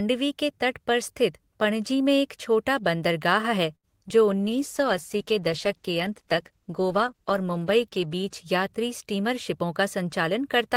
मांडवी के तट पर स्थित पणजी में एक छोटा बंदरगाह है, जो उन्नीस सौ अस्सी के दशक के अंत तक गोवा और मुंबई के बीच यात्री स्टीमरशिपों का संचालन करता